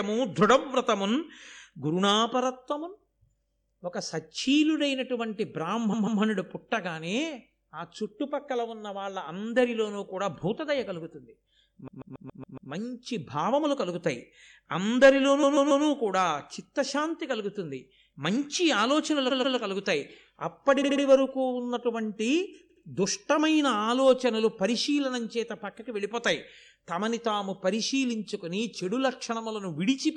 దృఢవ్రతమున్ గురుణాపరత్వమున్ ఒక సచ్చీలుడైనటువంటి బ్రాహ్మణుడు పుట్టగానే ఆ చుట్టుపక్కల ఉన్న వాళ్ళ అందరిలోనూ కూడా భూతదయ కలుగుతుంది మంచి భావములు కలుగుతాయి అందరిలోనూ కూడా చిత్తశాంతి కలుగుతుంది మంచి ఆలోచనలు కలుగుతాయి అప్పటి వరకు ఉన్నటువంటి దుష్టమైన ఆలోచనలు పరిశీలనం చేత పక్కకి వెళ్ళిపోతాయి తమని తాము పరిశీలించుకుని చెడు లక్షణములను